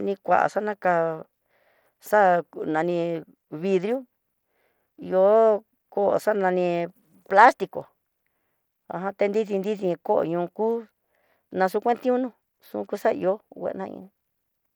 xanikuaxa naka xa'á nani vilu ihó ko xanani plastico ajan ta nridi nridi ko iin kú naxuantiuno xunku xaihó ngueno naí.